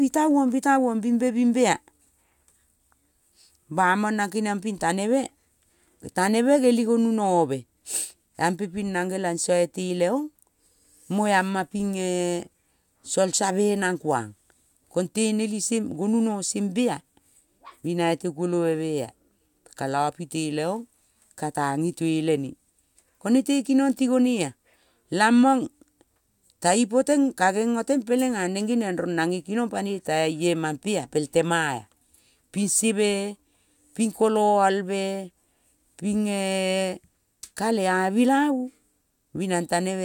bitavong bimbebimbea. Bamong nang keniong-ping tanebe, ngeligonu nobe ampe ping nang ngelaso itele-ong, mo eamapinge sualsave nang kuang. Konte nelise ngonu nosembea binaite kuolovemea. Kalopiteleong ka tang itelene. Ko nete kinong tigonea lamong taipo teng ka ngengo teng peleng, neng goniong rong nange kinong panoi taiemampea peltemaea, pingse me, ping kolove, pinge kate a niabu binang